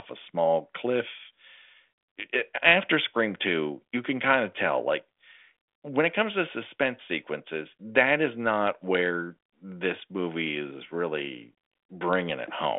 a small cliff. It, after Scream 2, you can kind of tell, like, when it comes to suspense sequences, that is not where this movie is really bringing it